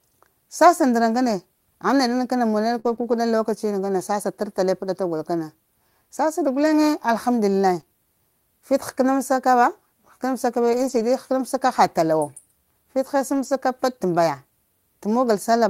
sasaha ndara ngane ahang nedena kana mune sasa lokociniyi sasa tartalle batakaful kana sasade gullen allahamdulihah fiti ghaka anmsaka ba enɗasidi ghakanamsaka ha tallawo fiti ghesamsaka batttambaya ta mugul sallah